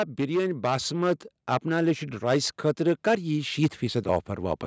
Biryani basmati unpolished rice خٲطرٕ کَر یِیہِ شیٖتھ فیٖصد آفر واپس؟